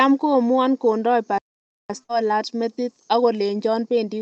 komuonkondoi pastolat metit akolenchon pendi